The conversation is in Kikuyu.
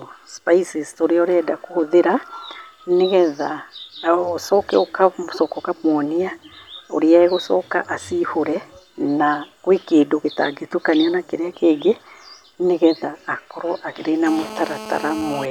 tũspices tũrĩa ũrenda kũhũthĩra nĩgetha, ũcoke, ũgacoka ũkamwonia ũrĩa egũcoka aciihũre. Na, kwĩ kĩndũ gĩtangĩtukanio na kĩrĩa kĩngĩ, nĩgetha akorwo akĩrĩ na mũtaratara